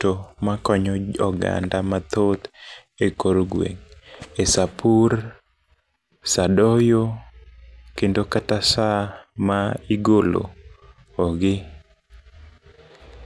makonyo oganda mathoth e kor gweng' e saa pur ,saa doyo kendo kata saa ma igolo o gi.